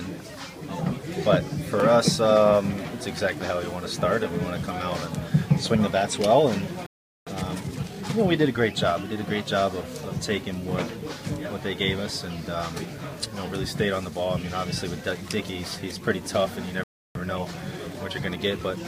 and but for us, um, it's exactly how we want to start, and we want to come out and swing the bats well, and um, you know, we did a great job. We did a great job of, of taking what what they gave us, and um, you know, really stayed on the ball. I mean, obviously with Dickey, he's, he's pretty tough, and you never know what you're going to get, but